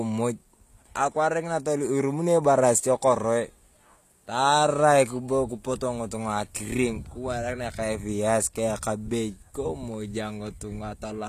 akimuj. Akwaar ng'ina irumonio ibarasit ekoroe taarae kipoe kipotoo ng'itung'a akiring. Kiwakinoe kaa epias kaa ekabich kimuja ng'itung'a